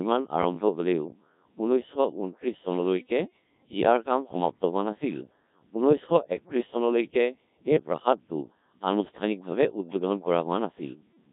নিৰ্মাণ আৰম্ভ হ’লেও ১৯২৯ চনলৈকে ইয়াৰ কাম সমাপ্ত হোৱা নাছিল; ১৯৩১ চনলৈকে এই প্ৰাসাদটো আনুষ্ঠানিকভাৱে উদ্বোধন কৰা হোৱা নাছিল।